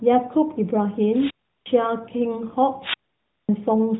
Yaacob Lbrahim Chia Keng Hock and Fong